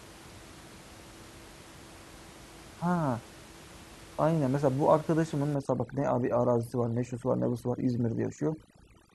ha Aynen mesela bu arkadaşımın mesela bak ne abi arazisi var ne şusu var ne busu var İzmir'de yaşıyor.